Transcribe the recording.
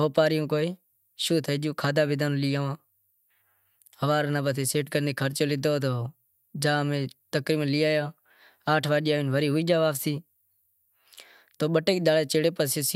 تو کوئی شوں تھے گیو کوئی کھادہا پیتا روں لی آواں ہوارے روں کوئی خرچو لیدہو سیٹھ کنیں تو کائیں لے آیا کھادہا پیتا ہاروں تو بھاگی آیا تو وڑی گیا واپسی تو بی ٹے ڈینہں چھیڑے وڑے